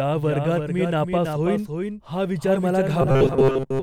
या वर्गात मी नापास होईन हा विचार मला घाबरवतो.